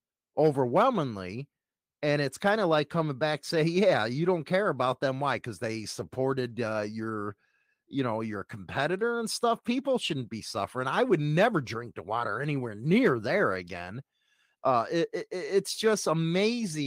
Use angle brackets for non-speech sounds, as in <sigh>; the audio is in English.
overwhelmingly. And it's kind of like coming back, say, <laughs> yeah, you don't care about them. Why? Because they supported uh, your, you know, your competitor and stuff. People shouldn't be suffering. I would never drink the water anywhere near there again. Uh, it, it, it's just amazing